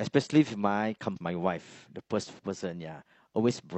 especially if my company my wife the first person ya always